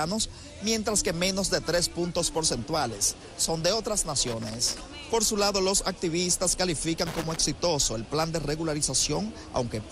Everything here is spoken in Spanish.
mientras que menos de tres puntos porcentuales son de otras naciones. Por su lado, los activistas califican como exitoso el plan de regularización, aunque